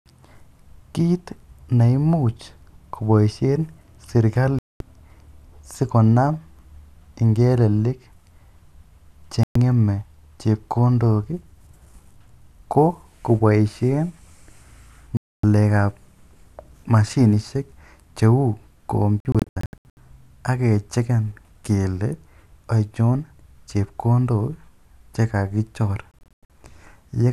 Kiit ne imuch koboisien serkalit sikonam ingelelik che ng'eme chepkondok ko koboisien ng'alekab mashiishek cheu computer ak kechecken kele achon chepkondok che kagichor. Ye